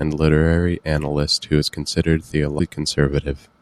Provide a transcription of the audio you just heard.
and literary analyst who is considered theologically conservative.